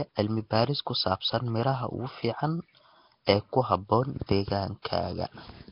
cilmi baaris ku saabsan miraha ugu fiican ee ku habboon deegaankaaga.